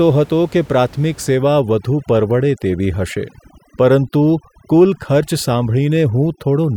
હતો કે પ્રાથમિક સેવા વધુ પરવડે તેવી હશે, પરંતુ કુલ ખર્ચ સાંભળીને હું થોડો